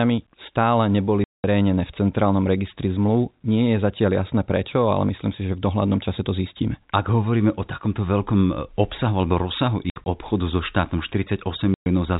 stále neboli zverejnené v Centrálnom registri zmluv. Nie je zatiaľ jasné prečo, ale myslím si, že v dohľadnom čase to zistíme. Ak hovoríme o takomto veľkom e, obsahu alebo rozsahu ich obchodu so štátom, 48 miliónov